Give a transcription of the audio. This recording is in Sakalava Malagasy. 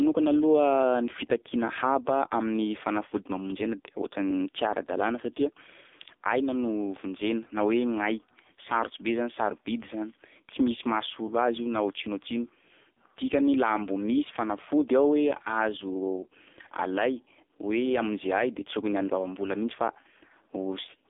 manokana aloha ny fitakiana haba amin'ny fanafody mamonjy aina de ohatrany tsy ara-dalàna satria aina no vonjena na hoe gn'ay sarotry be zany, sarobidy zany tsy misy mahasolo azy io na ôtrino na ôtrino dikany laha mbo misy fanafody ao hoe azo alay hoe amonjea ay de tsy tokony andoavam-bola mihitsy fa ho